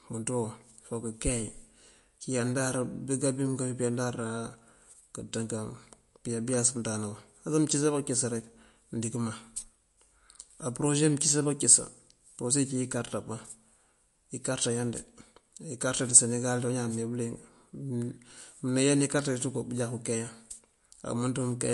wumënţa wuŋ fok këkeey këyandar bëgá bí mënká bí pëyandara këţëkan pëyá bëyáas bëmënţandana buŋ. Pasëk mëncësa bá këcësa rek mëndiŋ maŋ. Á përoose mëcësa bá këcësa përoose cí ikarta paŋ, ikarta yan de, ikarta ţí senegal ţí bañaan mee bëliyëng mëneejan ikarta ţí ţëko bëjáku keeyan. Á uwumënţ wuŋ mënkeeyaţ